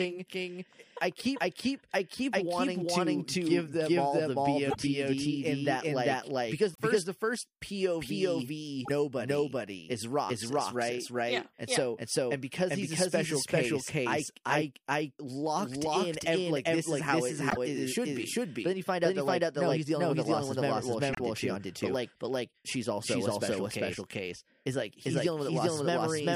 thinking. I keep. I keep wanting to give them all the BOTD in that, like, because first POV nobody is Roxas, right? Yeah. And so and because he's a special case, I I locked in like this is how it, is, it should be. But then you find out that like no, he's the only one that lost his memory. Well, Xion did too, but like she's also a special case. Is like he's the only one that lost his memories.